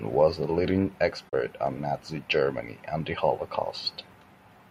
was a leading expert on Nazi Germany and the Holocaust.